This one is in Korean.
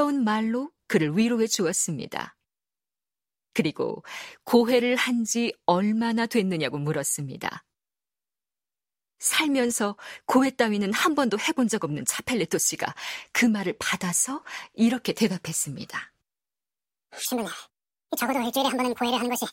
말로 그를 위로해 주었습니다. 그리고 고해를 한 지 얼마나 됐느냐고 물었습니다. 살면서 고해 따위는 한 번도 해본 적 없는 차펠레토 씨가 그 말을 받아서 이렇게 대답했습니다. 신부님, 적어도 일주일에 한 번은 고해를 하는 것이